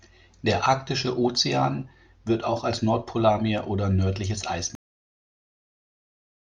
Der Arktische Ozean, wird auch als Nordpolarmeer oder nördliches Eismeer